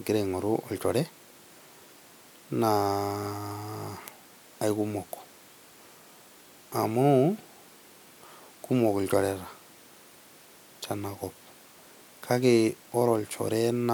ingira ingoru olchore naa aikumok , amu kumok ilchoreta tenakop kakeore olchore